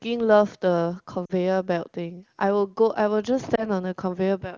freaking love the conveyor belt thing I will go I will just stand on the conveyor belt